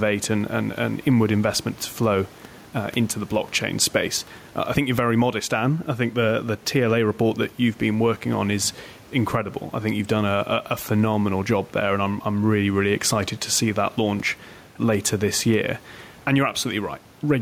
innovate and and, and inward investment to flow uh, into the blockchain space. Uh, I think you're very modest, Anne. I think the the TLA report that you've been working on is incredible. I think you've done a, a phenomenal job there, and I'm I'm really really excited to see that launch later this year. And you're absolutely right.